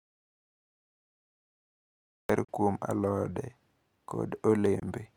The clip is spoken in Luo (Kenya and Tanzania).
ler kuom alode kod olembe.